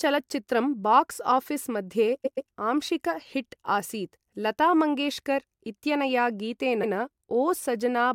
चलच्चित्रं box office मध्ये आंशिक हिट् आसीत्, लता मङ्गेश्कर् इत्यनया गीतेन ओ सजना